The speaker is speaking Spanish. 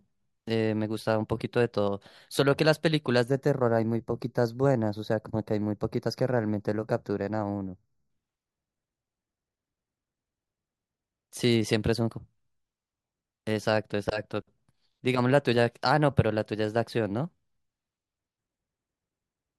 Eh, me gusta un poquito de todo. Solo que las películas de terror hay muy poquitas buenas, o sea, como que hay muy poquitas que realmente lo capturen a uno. Sí, siempre son... co- Exacto, exacto. Digamos la tuya... Ah, no, pero la tuya es de acción, ¿no?